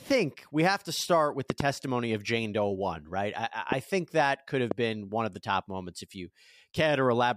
think we have to start with the testimony of Jane Doe one, right? I, I think that could have been one of the top moments if you care to elaborate